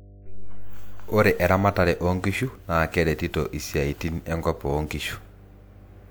ore eramatare oo nkishu naa keretito isiaitin e nkop oo nkishu.